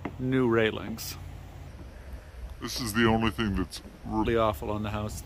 new railings. This is the only thing that's really awful on the house